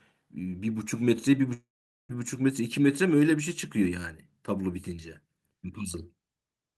e, bir buçuk metre bir bir buçuk metre iki metre mi öyle bir şey çıkıyor yani tablo bitince. Puzzle.